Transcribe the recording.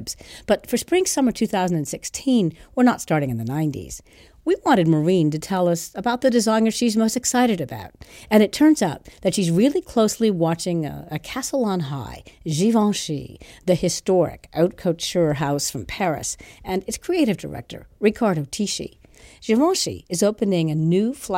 But for spring summer 2016, we're not starting in the 90s. We wanted Maureen to tell us about the designer she's most excited about. And it turns out that she's really closely watching a, a castle on high, Givenchy, the historic haute couture house from Paris, and its creative director, Riccardo Tisci. Givenchy is opening a new